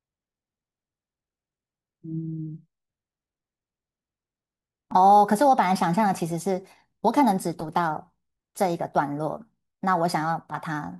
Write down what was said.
嗯，哦，可是我本来想象的其实是我可能只读到这一个段落，那我想要把它